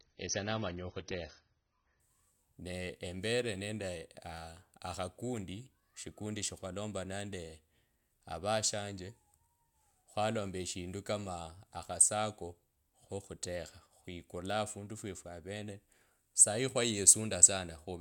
Esie namanya okhutekha ne embele nende avashange khokhutekha khukula ofundu fwefu avene sayi khweyesunda sana